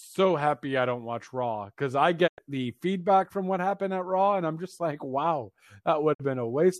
so happy I don't watch Raw because I get the feedback from what happened at Raw, and I'm just like, wow, that would have been a waste